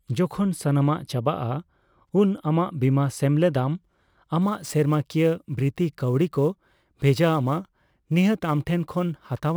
ᱡᱚᱠᱷᱚᱱ ᱥᱟᱱᱟᱢᱟᱜ ᱪᱟᱵᱟᱜᱼᱟ, ᱩᱱ ᱟᱢᱟᱜ ᱵᱤᱢᱟ ᱥᱮᱢᱞᱮᱫ ᱟᱢ ᱟᱢᱟᱜ ᱥᱮᱨᱢᱟᱠᱤᱭᱟᱹ ᱵᱨᱤᱛᱛᱤ ᱠᱟᱹᱣᱰᱤ ᱠᱚ ᱵᱷᱮᱡᱟ ᱟᱢᱟ, ᱱᱤᱦᱟᱹᱛ ᱟᱢᱴᱷᱮᱱ ᱠᱷᱚᱱ ᱦᱟᱛᱟᱣ